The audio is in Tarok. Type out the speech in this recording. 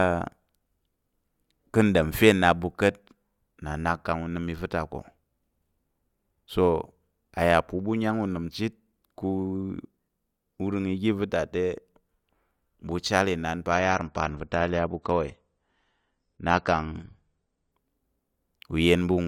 á ka̱ n ɗom fe nnap ɓu ka̱t nna nak kang u nəm i va̱ ta, toh a yà pa̱ u ɓa yang unəm chit kang u rəng oga i va̱ ta, ɓu chal inan pa̱ ayar oga mpat n va̱ ta a le á ɓu kawai nna kang uyen ɓu